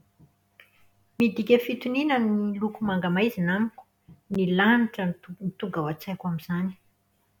Midika fitoniana ny loko manga maizina amiko. Ny lanitra no tonga ao an-tsaiko amin'izany.